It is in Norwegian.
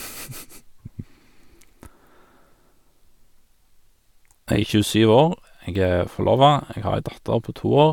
Jeg er tjuesyv år, jeg er forlova, jeg har ei datter på to år.